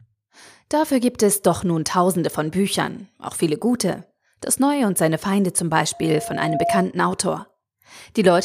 Dafür gibt es doch nun tausende von Büchern, auch viele gute. Das Neue und seine Feinde zum Beispiel von einem bekannten Autor. Die Leute